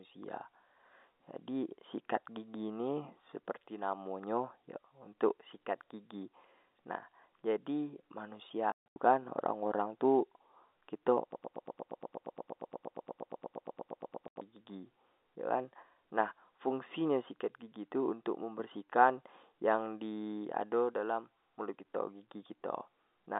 manusia, jadi sikat gigi ni seperti namo nyo untuk sikat gigi, nah jadi manusia tu kan orang- orang tu kito gigi yo kan, fungsi nyo sikat gigi tu untuk membersihkan yang di ado dalam mulut kito, gigi kito,